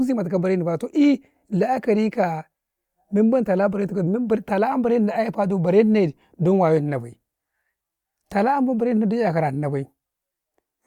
zimatukau sai ka bare Nnifa, toh ee laakari ah men bai tala bari tuko yaa men bai, tala yan bare Nnau, bare Nnau aye fa, do bare Nna ye dan wa yau Nna bay, tala yan bare Nni kau dan yakara Nna bay,